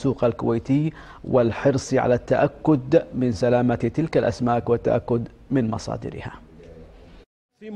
السوق الكويتي التنقي والحرص على التأكد من سلامة تلك الأسماك والتأكد من مصادرها في